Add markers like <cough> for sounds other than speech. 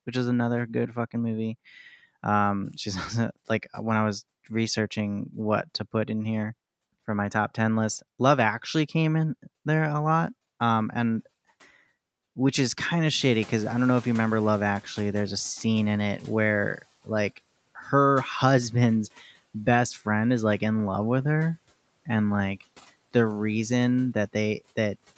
which is another good fucking movie. Um, she's <laughs> also like uh, when I was researching what to put in here, for my top 10 list. Love actually came in there a lot. Um, and which is kind of shitty because I don't know if you remember Love Actually. There's a scene in it where like her husband's best friend is like in love with her, and like the reason that they that